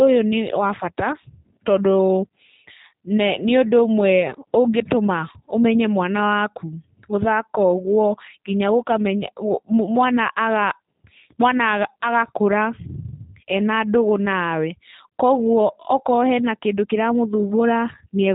ũyũ nĩ wa bata tondũ nĩ ũndũ ũmwe ũngĩtũma ũmenye mwana waku, gũthaka ũguo, nginya mwana agakũra ena ndũgũ nawe, koguo okorwo he kĩndũ kĩramũthumbũra nĩ